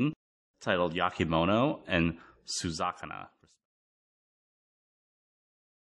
titled Yakimono and Suzakana, respectively. So tonight,